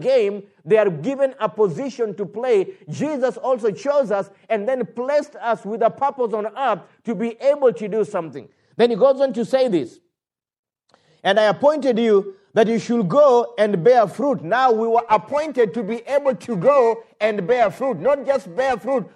game, they are given a position to play. Jesus also chose us and then placed us with a purpose on earth to be able to do something. Then he goes on to say this And I appointed you that you should go and bear fruit. Now we were appointed to be able to go and bear fruit, not just bear fruit,